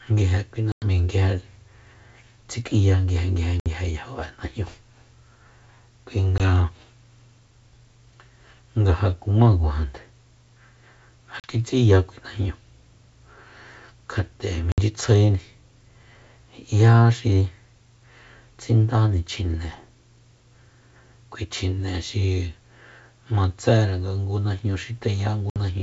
nguije kui najmi tsik'iya nguijenguijenguije yajo'e najñúu kuinga nga ja kuma kuajande ja kitsiya kui najñu kjat'e michyitsjaeni 'yaxi tsindáni chjine kui chjine xi matsére nga ngu najñu xi teya ngu najñu